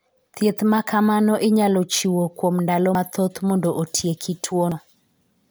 Thiedh maka mano inyalo chiwo kuom ndalo mathoth mondo otieki tuono.